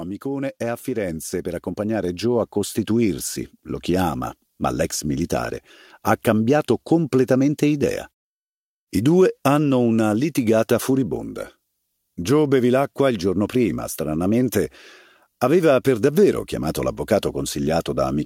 Amicone è a Firenze per accompagnare Joe a costituirsi, lo chiama, ma l'ex militare ha cambiato completamente idea. I due hanno una litigata furibonda. Joe bevi l'acqua il giorno prima, stranamente aveva per davvero chiamato l'avvocato consigliato da